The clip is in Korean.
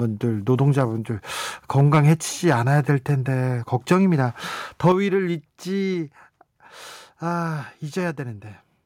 노동자분들 건강 해치지 않아야 될 텐데 걱정입니다. 더위를 잊지 아, 잊어야 되는데.